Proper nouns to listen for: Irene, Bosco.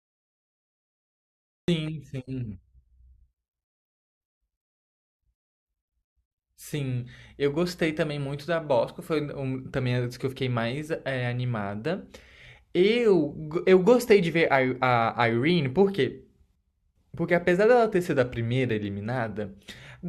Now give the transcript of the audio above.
Sim, sim. Sim. Eu gostei também muito da Bosco, foi um, também as que eu fiquei mais eh, animada. Eu, eu gostei de ver a, a Irene, por quê? Porque apesar dela ter sido a primeira eliminada,